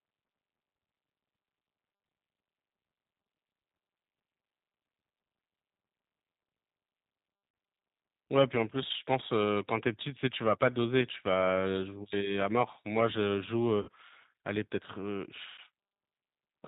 Ouais, puis en plus, je pense euh, quand t'es petit, tu sais, tu vas pas doser, tu vas jouer à mort. Moi, je joue. euh, allez, peut-être. euh,